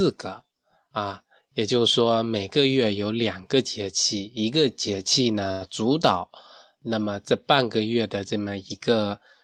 个啊，也就是说每个月有两个节气，一个节气呢主导，那么这半个月的这么一个